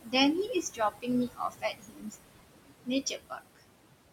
Denny is dropping me off at Hindhede Nature Park